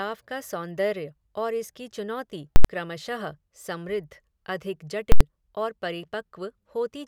का सौन्दर्य, और इसकी चुनौती, क्रमशः, समृद्ध, अधिक जटिल, और परिपक्व होती